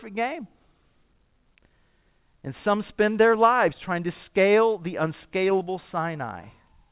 game. And some spend their lives trying to scale the unscalable Sinai.